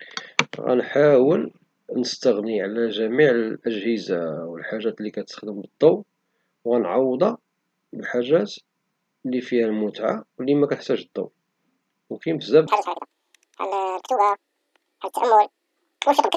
غنحاول نستغني على جميع الاجهزة والحاجات اللي كتخدم بالضو وغنعوضها اللي فيها المتعة واللي مكتحتاج الضو او كاين بزاف د الحاجات خرين بحال الكتوبة بحال التأمل او نفيق بكري